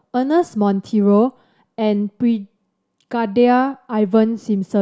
Ernest Monteiro and Brigadier Ivan Simson